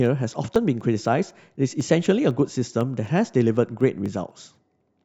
here has often been criticised it is essentially a good system that has delivered great results